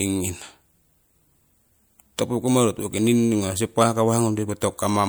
ingngina, topuku moruro ho ningning ho sipakawah ngung riku manni toku